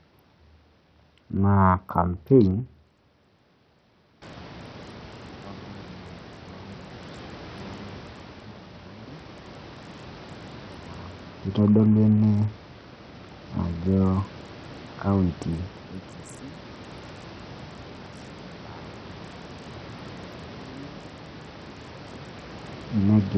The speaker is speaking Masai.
naa kampein olari loonkalusuni are otikitam aare, naa keitodolu ene ajo kaunti e Kisii amu Simba Arati opa oing'oru gavana, negira